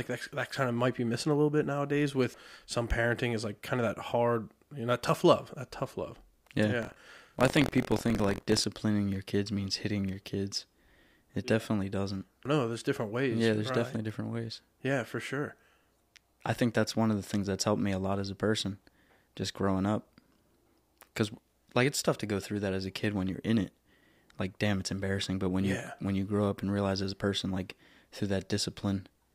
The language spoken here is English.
like that, that kind of might be missing a little bit nowadays with some parenting is like kind of that hard, you know, that tough love, that tough love. Yeah. Yeah. Well, I think people think like disciplining your kids means hitting your kids. It definitely doesn't. No, there's different ways. Yeah, there's right. definitely different ways. Yeah, for sure. I think that's one of the things that's helped me a lot as a person, just growing up. Because, like, it's tough to go through that as a kid when you're in it like damn it's embarrassing but when you yeah. when you grow up and realize as a person like through that discipline